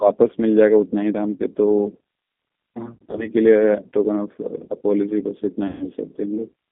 वापस मिल जाएगा उतना ही दाम पे तो अभी के लिए टोकन ऑफ अपोलॉजी बस इतना सकते हैं हम लोग